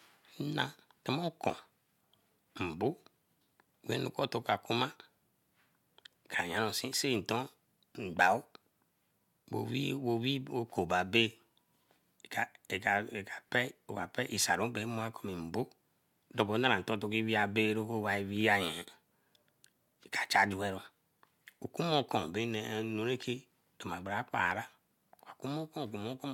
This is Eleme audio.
nna jumo okun, mbo benukor toma koma ka yarunsee senton. Mbao wo wee koma abbey mbo tobe nton to wee abbey owa wee ayen eka cha juweru. Okumum okun bey reke toma bara kpara, oka toma okun toma okun